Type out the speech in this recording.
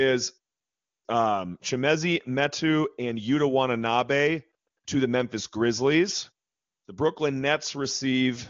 is um, Chimezie Metu and Yuta Watanabe to the Memphis Grizzlies. The Brooklyn Nets receive